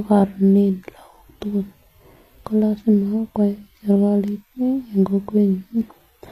mokoronen lokok tukuk ko lasima koyai sirkalit tii en kokwenyuny nii